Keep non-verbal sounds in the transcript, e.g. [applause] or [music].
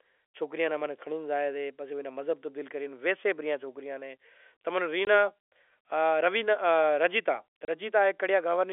زمانڑاں سیں، زمانڑے چھیڑے پسے ایئاں ناں پسے [noise] کانہوڑو آویشے، کانہوڑو مطلب کرشنا جنم اسٹمی آوی شے، جنم اسٹمی آوے